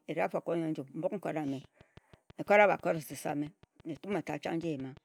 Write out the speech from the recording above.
Nn-di afo ka unyoi nju nkon-na bi kon emeh. Ba choruses a-meh nkun afo ka nju